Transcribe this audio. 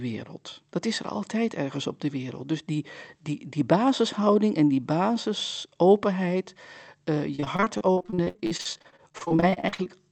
wereld. Dat is er altijd ergens op de wereld. Dus die, die, die basishouding en die basisopenheid, eh, je hart openen, is voor mij eigenlijk